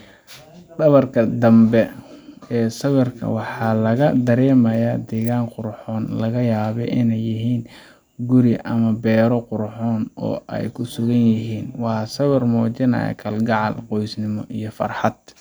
dawarka damba, siwirka wax laga daramaya dagan qurxon laga yaba in inay yihin guri ama baro qurxon oo ay ku so dowaniihin wa siwir mujinayoh kal gacal qosnimo iyo farxad,